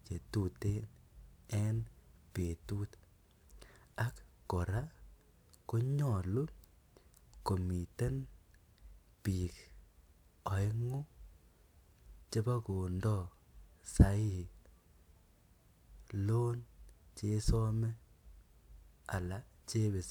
che tuteen eng betut ak kora konyaluu komiteen biik aenguu chebo kondaa Sahi ii [loan] che